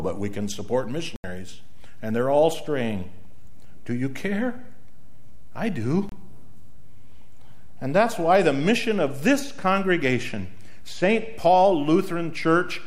but we can support missionaries and they're all straying. Do you care? I do. And that's why the mission of this congregation, St. Paul Lutheran Church